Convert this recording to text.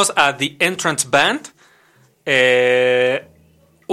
a The Entrance Band, eh,